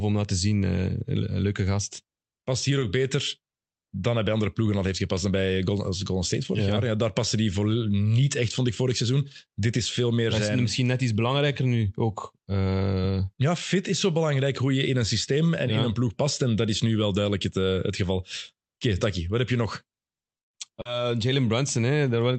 om dat te zien. Uh, leuke gast. Past hier ook beter dan hij bij andere ploegen al heeft gepast. dan bij Golden, State vorig jaar, ja, daar paste hij niet echt, vond ik, vorig seizoen. Dit is veel meer zijn... Is misschien net iets belangrijker nu ook. Eh. Ja, fit is zo belangrijk, hoe je in een systeem en in een ploeg past. En dat is nu wel duidelijk het, het geval. Oké, okay, Taki, wat heb je nog? Jalen Brunson, hè, daar wil ik